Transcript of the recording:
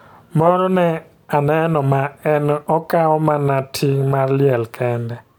Moro ne a neno ma en okawo mana ting' mar liel kende